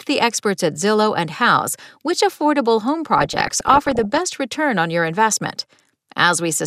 the experts at Zillow and Houzz which affordable home projects offer the best return on your investment. As we